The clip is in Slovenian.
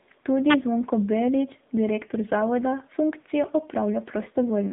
Tudi Zvonko Belič, direktor zavoda, funkcijo opravlja prostovoljno.